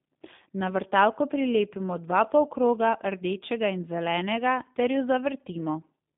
Na vrtavko prilepimo dva polkroga, rdečega in zelenega, ter jo zavrtimo.